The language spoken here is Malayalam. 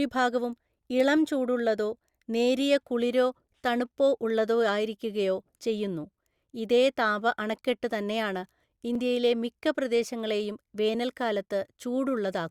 ഭൂരിഭാഗവും ഇളംചൂടുള്ളതോ നേരിയ കുളിരോ തണുപ്പോ ഉള്ളതായിരിക്കുകയോ ചെയ്യുന്നു; ഇതേ താപ അണക്കെട്ട് തന്നെയാണ് ഇന്ത്യയിലെ മിക്ക പ്രദേശങ്ങളെയും വേനൽക്കാലത്ത് ചൂടുള്ളതാക്കുന്നത്.